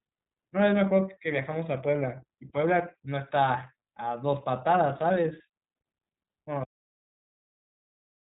Una vez me acuerdo que, que viajamos a Puebla y Puebla no está a dos patadas, ¿sabes? Bueno,